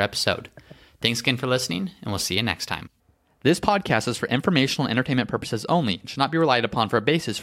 episode. Thanks again for listening, and we'll see you next time. This podcast is for informational and entertainment purposes only and should not be relied upon for a basis for